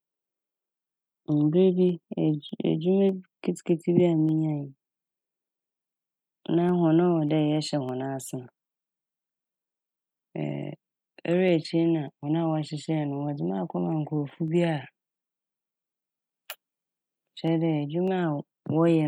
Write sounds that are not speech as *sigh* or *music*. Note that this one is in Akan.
mber bi edw- edwuma b- ketseketse bi a menyae na hɔn a ɔwɔ dɛ yɛhyɛ hɔn ase no *hesitation* owie ekyir no na hɔn a wɔhyehyɛe no wɔdze me a akɔma nkorɔfo bi a *hesitation* kyerɛ dɛ edwuma a wɔ - wɔyɛ